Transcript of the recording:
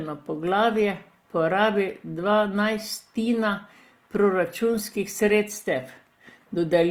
poglavje porabi dvanajstina proračunskih sredstev,